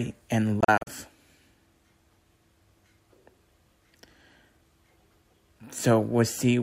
and love. So we'll see